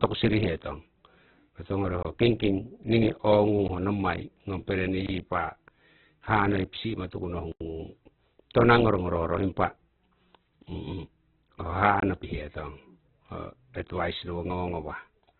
toku sirihetong. Tiwongori ho kingking ningi ongung ho nommai ngom pereni yi pa haha' noi pisi'mo tuku nohu ngung tiwonang ngoro ngororo impa ho haha' nopihetong, ho advice nowo ngawah